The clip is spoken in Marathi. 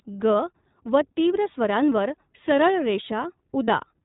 ग॒ व तीव्र स्वरांवर सरळ रेषा उदा.